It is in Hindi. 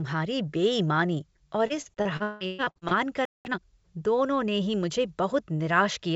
तुम्हारी बेईमानी और इस तरह मेरा अपमान करना, दोनों ने ही मुझे बहुत निराश किया